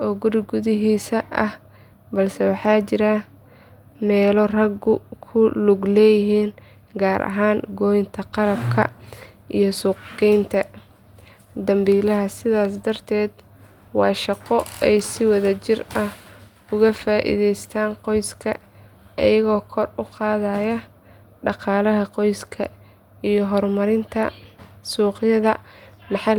guri gudihiisa ah balse waxaa jira meelo raggu ku lug leeyihiin gaar ahaan goynta qalabka iyo suuqgeynta dambiilaha sidaas darteed waa shaqo ay si wadajir ah uga faa’iideystaan qoysaska iyagoo kor u qaadaya dhaqaalaha qoyska iyo horumarinta suuqyada maxalliga